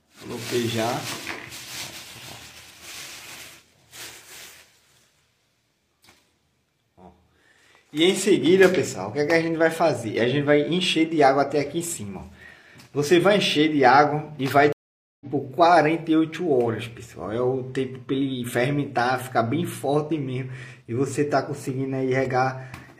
Coloquei já. Ó. E em seguida, pessoal, o que, é que a gente vai fazer? A gente vai encher de água até aqui em cima, ó. Você vai encher de água e vai por 48 horas, pessoal. É o tempo para ele fermentar, ficar bem forte mesmo. E você tá conseguindo aí regar